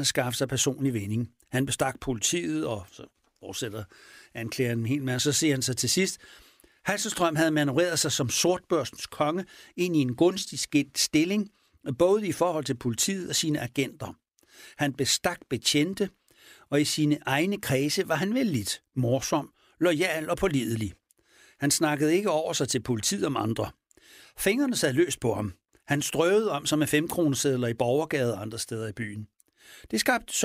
at skaffe sig personlig vinding. Han bestak politiet, og så fortsætter anklageren en hel masse, så ser han sig til sidst, Hasselstrøm havde manøvreret sig som sortbørsens konge ind i en gunstig stilling, både i forhold til politiet og sine agenter. Han bestak betjente, og i sine egne kredse var han vel lidt morsom, lojal og pålidelig. Han snakkede ikke over sig til politiet om andre. Fingrene sad løst på ham. Han strøvede om sig med femkronesedler i borgergader og andre steder i byen. Det skabte så